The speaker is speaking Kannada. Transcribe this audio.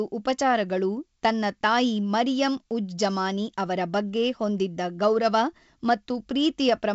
ಉಪಚಾರಗಳು ತನ್ನ ತಾಯಿ ಮರಿಯಂ-ಉಜ್-ಜಮಾನಿ ಅವರ ಬಗ್ಗೆ ಹೊಂದಿದ್ದ ಗೌರವ ಮತ್ತು ಪ್ರೀತಿಯ